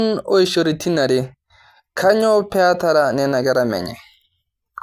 oishoritin are kanyoo petaara nena kera menye